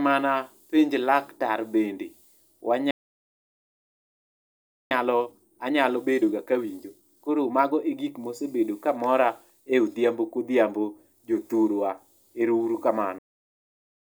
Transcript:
mana penj laktar bende wanyalo anyalo bedo ga kawinjo .Koro mago e gik mosebedo ga kamoro e odhiambo kodhiambo jothurwa erouru kamano.